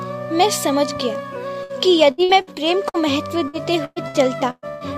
मैं समझ गया कि यदि मैं प्रेम को महत्व देते हुए चलता